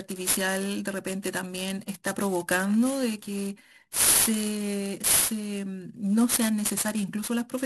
artificial de repente también está provocando de que se, se, mm, no sean necesarias incluso las